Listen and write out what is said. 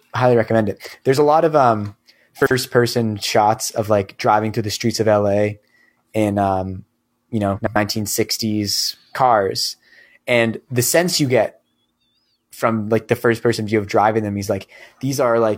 highly recommend it. There's a lot of um, first person shots of like driving through the streets of LA in um, you know 1960s cars, and the sense you get from like the first person view of driving them is like these are like